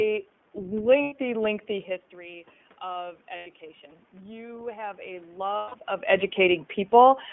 a lengthy, lengthy history of education. You have a love of educating people